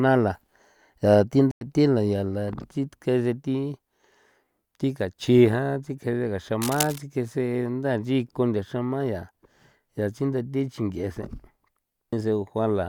nthajnala ya thi ntha thila yala thi kja thi kachi jan thikjele gaxema thikesen ndanchiin ko nthaxema yaa ya tsindathi chink'e sen dese ujuala